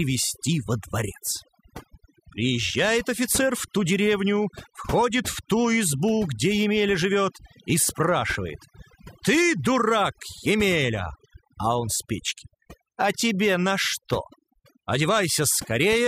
привести во дворец. Приезжает офицер в ту деревню, входит в ту избу, где Емеля живет, и спрашивает. «Ты дурак, Емеля!» А он с печки. «А тебе на что?» «Одевайся скорее,